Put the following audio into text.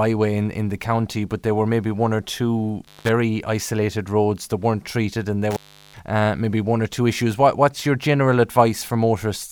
byway in, in the county, but there were maybe one or two very isolated roads that weren't treated, and there uh, maybe one or two issues. What, what's your general advice for motorists